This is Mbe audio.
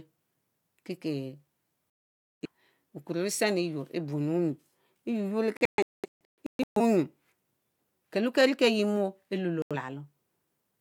kiekie bukurro utsenu eyurr ɛbuen unyurr, eyurr yurr le kenten ebuen unyurr kelue keh rikeeh yehh murr eyubo olalo